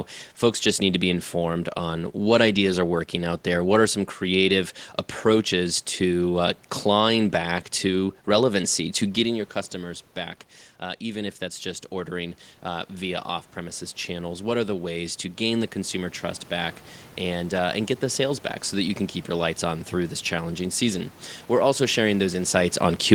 folks just need to be informed on what ideas are working out there, what are some creative approaches to uh, clawing back to relevancy, to getting your customers back, uh, even if that's just ordering uh, via off premises channels. What are the ways to gain the consumer trust back and, uh, and get the sales back so that you can keep your lights on through this challenging season? We're also sharing those insights on